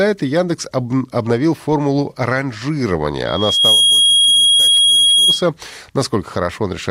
сайты, Яндекс об- обновил формулу ранжирования. Она стала больше учитывать качество ресурса, насколько хорошо он решает